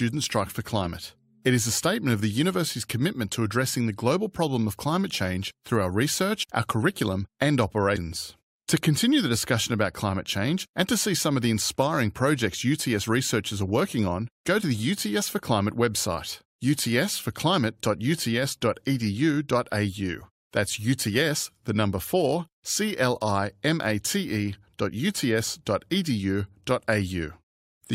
Student Strike for Climate. It is a statement of the university's commitment to addressing the global problem of climate change through our research, our curriculum, and operations. To continue the discussion about climate change and to see some of the inspiring projects UTS researchers are working on, go to the UTS for Climate website, utsforclimate.uts.edu.au. That's UTS, the number 4, C L I M A T E climate.uts.edu.au.